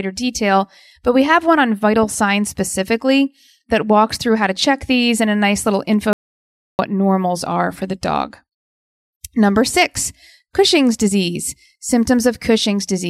detail, but we have one on vital signs specifically that walks through how to check these and a nice little infographic what normals are for the dog. Number six, Cushing's disease. Symptoms of Cushing's disease,